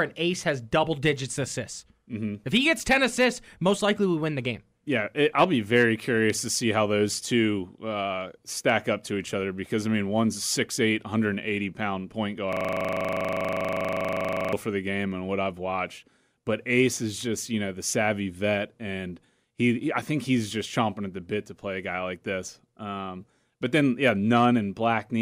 and Ace has double digits assists. Mm-hmm. If he gets 10 assists, most likely we win the game. Yeah, it, I'll be very curious to see how those two uh, stack up to each other because, I mean, one's a 6'8, 180 pound point guard. for the game and what I've watched. But Ace is just, you know, the savvy vet. And he, I think he's just chomping at the bit to play a guy like this. Um, but then, yeah, Nunn and Blakney